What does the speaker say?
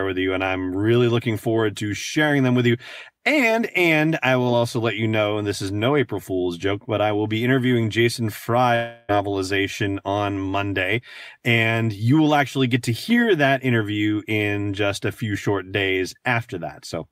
with you. And I'm really looking forward to sharing them with you and and I will also let you know, and this is no April Fool's joke, but I will be interviewing Jason Fry novelization on Monday, and you will actually get to hear that interview in just a few short days after that. So